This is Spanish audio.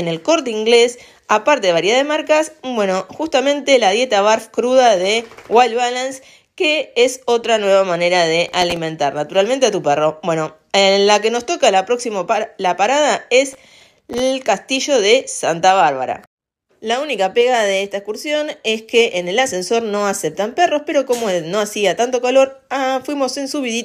en el corte inglés, aparte de variedad de marcas, bueno, justamente la dieta barf cruda de Wild Balance, que es otra nueva manera de alimentar naturalmente a tu perro. Bueno, en la que nos toca la próxima la parada es el castillo de Santa Bárbara. La única pega de esta excursión es que en el ascensor no aceptan perros, pero como no hacía tanto calor, ah, fuimos en subidita